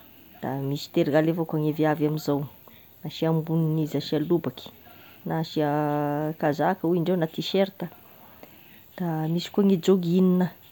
da misy terigaly avy akoa gny viavy am'izao, asia amboniny izy asia lobaky, na asia kazaka hoy indreo na tiserta, da misy koa gne jogging